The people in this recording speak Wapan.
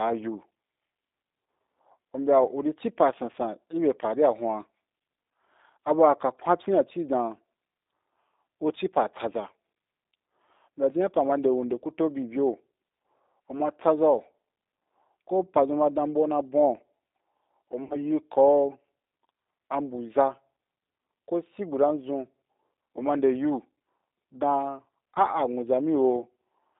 da yu, u mbya uri ci pa sansan i be pa ri a hun’a a bua ka kwan pyi’a ci dan u ci pa tsaza u mbya jinya pa ma nde, deku to bi be’u, u ma tsaza’u ko pa zun ma dan mbo na bwau u yi kau ambu-za ko sie guda nzun u ma nde yu da an ah nwuza rai o.